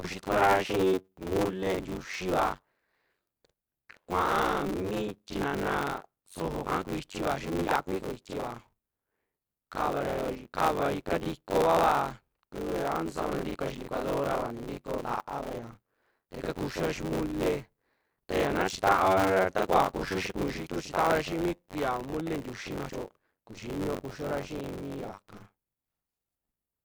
kuxii tukuora xi'i mole ntiuxiva kua'a mi tinana sojoka kuitiva xi'i mi yia'a kuixi kuitiva, kavara ra, kava ika ntikovaova kuu ntaa savana ntikooa xi'i licuadora, naa ntukoo nta'avaya ta ika kuxio xi'i mole, ta xaa na chii taaora ta kuvaa kuxioo xi'i kuñu xituu chitaaora xi'i mi ya mole ntiuxii na kachio kuchiñuo kuxioora xi'i mi yaaka.